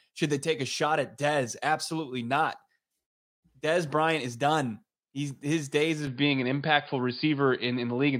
Should they take a shot at Dez? Absolutely not. Dez Bryant is done. He's, his days of being an impactful receiver in, in the league. And